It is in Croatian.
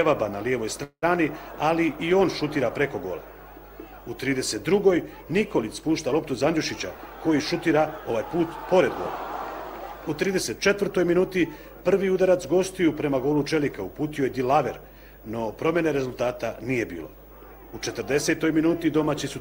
Bevaba na lijevoj strani, ali i on šutira preko gola. U 32. Nikolić spušta loptu Zanđušića, koji šutira ovaj put pored gola. U 34. minuti prvi udarac gostiju prema golu Čelika uputio je Dilaver, no promjene rezultata nije bilo. U 40. minuti domaći su